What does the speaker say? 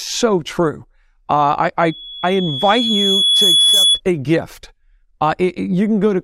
so true. Uh, I, I, I invite you to accept a gift. Uh, it, you can go to